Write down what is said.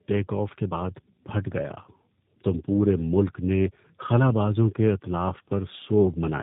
ٹیک off کے بعد پھٹ گیا تو پورے ملک نے خلابازوں کے اتلاف پر سوگ منایا۔